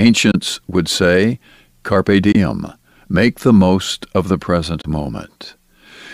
ancients would say, carpe diem, make the most of the present moment.